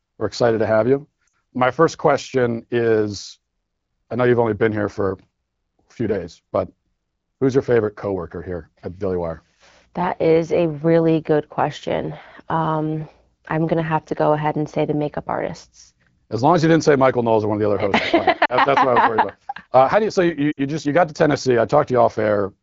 We're excited to have you. My first question is I know you've only been here for a few days, but who's your favorite coworker here at the Daily Wire? That is a really good question. Um, I'm going to have to go ahead and say the makeup artists. As long as you didn't say Michael Knowles or one of the other hosts, that's, that, that's what I was worried about. Uh, how do you? So you, you just you got to Tennessee. I talked to you off air